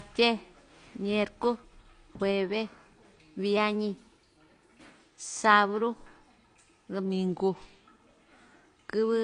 ñerku, jueve, viañi, sabru, dominku kɨvɨ